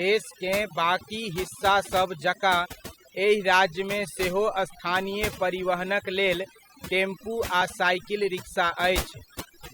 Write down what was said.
देशकेँ बाकि हिस्सासभ जकाँ, एहि राज्यमे सेहो स्थानीय परिवहनक लेल, टेम्पू आ साइकिल रिकसा अछि।